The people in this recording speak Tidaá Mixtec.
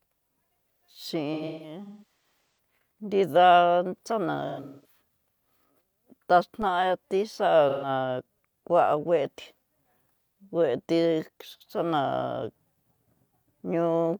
hin nrida xanan taxnatí xa'ana, kua wuetí, wuetí xona'a ñoó